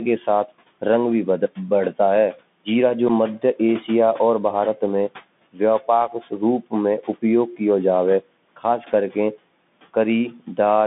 के साथ रंग भी बदलता है। जीरा जो मध्य एशिया और भारत में व्यापक रूप में उपयोग कियो जावे। खासकर के कारी दार